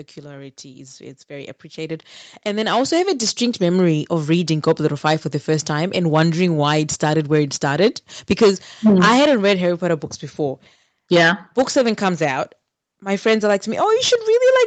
circularity is it's very appreciated. And then I also have a distinct memory of reading Goblet of Fire for the first time and wondering why it started where it started because mm. I hadn't read Harry Potter books before. Yeah. Book seven comes out. My friends are like to me, oh, you should really